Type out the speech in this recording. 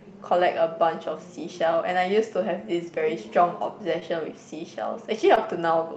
collect a brunch of seashell and I use to have this very strong obsession with seashels actually up to now